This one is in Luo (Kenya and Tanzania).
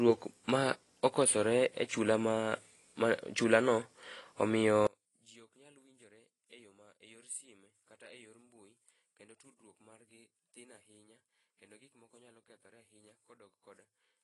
ma okosore e chulano omiyo ji ok nyal winjore e yor sime kata e yor mbui, kendo tudruok margi tin ahinya ,kendo gik moko nyalo kethore ahinya kodok kod